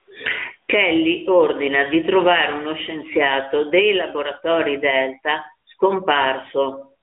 Kelly ordina di trovare uno scienziato dei Laboratori Delta, scomparso.